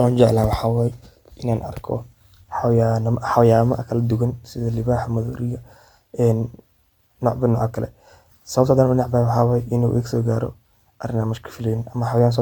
u jeecalahay waxaway Ina arkoh, xawayana kala duduwan setha luwaxaa mathorika ee dinca Kali setha u neceebahay waxaway inu igu so karoh, in iskalifeleynin amah